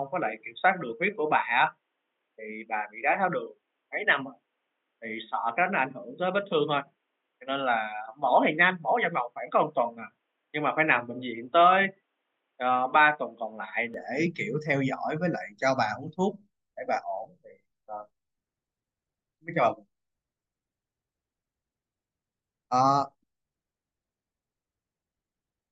có lại kiểm soát được huyết của bà á. thì bà bị đái tháo đường mấy năm rồi, thì sợ cái đó nó ảnh hưởng tới vết thương thôi cho nên là mổ thì nhanh mổ trong vòng khoảng có một tuần à nhưng mà phải nằm bệnh viện tới uh, 3 tuần còn lại để kiểu theo dõi với lại cho bà uống thuốc để bà ổn thì ờ, mới cho bà Ờ,